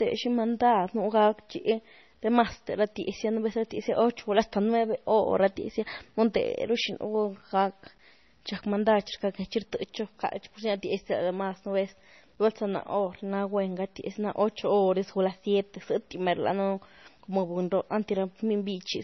te xi mandad núh gak txi demaste rat-dyazia, nú vez rat-dyazía ocho gulá hasta nueve hor rat-dyazía, cum théru xinú gack, txi rack mandad, txi rcká get, txi rtëtxa bcald txi pur ni rat-dyazía mas nú vez, per val za náh hor ni ná guen gatdyazía ni naá ocho hor diz gulá siete zëty ná mer-lá, danunu como buny róh, einty rá miny bítxy